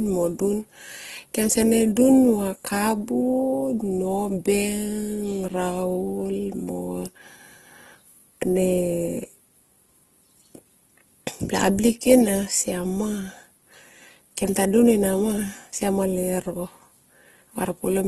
mo dun. Kem sene dun va kabu nobeng. raul mo ne bla blik ena, siama kem tadun enama siama lero varpulo